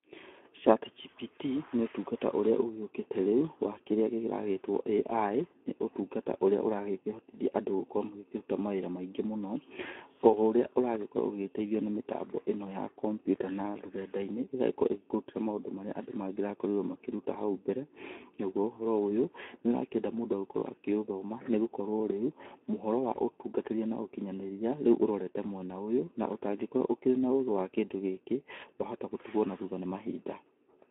Chatgpt nĩ ũtungata ũrĩa ũgĩũkĩte rĩu wa kĩrĩa kĩragĩtwo AI, nĩ ũtungata ũrĩa ũragĩkĩhotithia andũ gũkorwo magĩkĩruta mawĩra maingĩ mũno, o ũrĩa ũragĩkorwo ũgĩgĩteithio nĩ mĩtambo ĩno ya kompyuta na rũrenda-inĩ, rũgagĩkorwo rũgĩgũteithia kũruta mawĩra marĩa andũ mangĩrakorirwo makĩruta hau mbere, naguo ũhoro ũyũ nĩ ũrakĩenda mũndũ agĩkorwo akĩũthoma nĩ gũkorwo rĩu, ũhoro wa ũtungatĩria na ũkinyanĩria rĩu ũrorete mwena ũyũ, na ũtangĩkorwo ũkĩrĩ na ũũgĩ wa kĩndũ gĩkĩ, wahota gũtigwo na thutha nĩ mahinda.